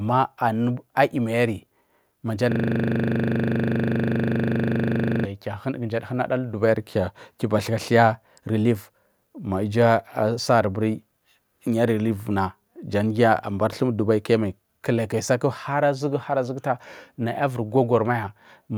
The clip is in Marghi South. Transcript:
anu ayumairi giu jan hunada aliu dubai kul athai releaf asaburi yuna batsuni dubai asukamai kilakisa har azugu har azuguta naya ivir ցagarmata